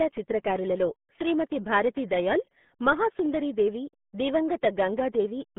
చిత్రకారులలో శ్రీమతి భారతీ దయాళ్, మహాసుందరీ దేవి, దివంగత గంగా దేవి